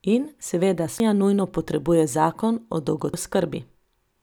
In, seveda, Slovenija nujno potrebuje zakon o dolgotrajni oskrbi.